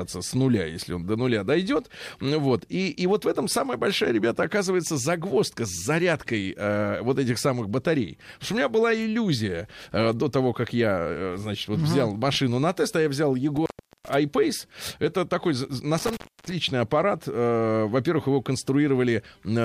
с нуля, если он до нуля дойдет. Вот. И, и вот в этом самая большая, ребята, оказывается, загвоздка с зарядкой э, вот этих самых батарей. Потому что у меня была иллюзия э, до того, как я, э, значит, вот угу. взял машину на тест, а я взял Jaguar I-Pace. Это такой, на отличный аппарат. Э, во-первых, его конструировали э,